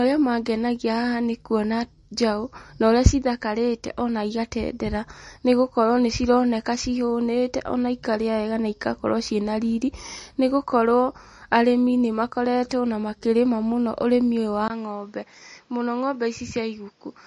marĩa mangenagia haha nĩkuona njaũ, na ũrĩa cithakarĩte ona igatendera, nĩgũkorwo nĩcironeka cihũnĩte na ikarĩa wega na igakorwo ciĩ na riri, nĩgũkorwo arĩmi nĩmakoretwo ona makĩrĩma mũno ũrĩmi ũyũ wa ng'ombe, mũno ng'ombe ici cia iguku.